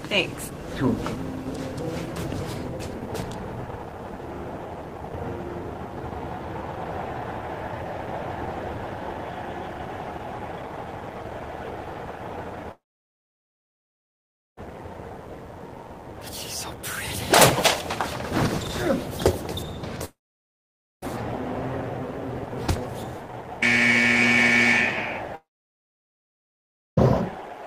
Thanks. Cool. She's so pretty.